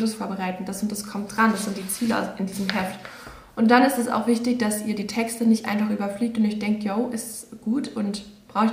das vorbereiten, das und das kommt dran, das sind die Ziele in diesem Heft. Und dann ist es auch wichtig, dass ihr die Texte nicht einfach überfliegt und euch denkt, yo, ist gut und brauche ich